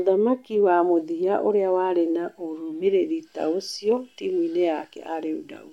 Mũthaki wa mũthia ûrĩa warĩ na ûrũmĩrĩri ta ũcio timuinĩ yake arĩ Daudi.